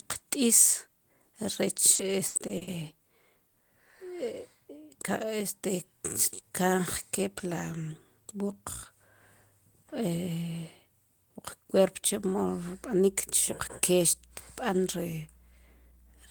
qtz'iis rech este tkanj kipla buuk ju qkuerp chemo rb'anik xuq ke xtb'an ri